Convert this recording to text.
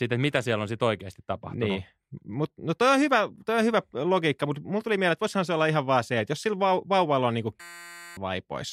siitä, että mitä siellä on sitten oikeasti tapahtunut. Niin. Mut, no toi on, hyvä, toi on hyvä logiikka, mutta mulla tuli mieleen, että voisihan se olla ihan vaan se, että jos sillä vau- vauvalla on niin vaipoissa,